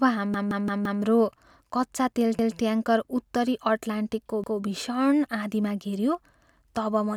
हाम्रो कच्चा तेल ट्याङ्कर उत्तरी अटलान्टिकको भीषण आँधीमा घेरियो तब म